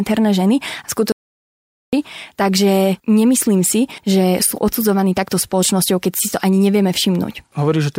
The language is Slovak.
nádherné ženy a v skutočnosti takže nemyslím si, že sú odsudzovaní takto spoločnosťou, keď si to ani nevieme všimnúť. Hovorí, že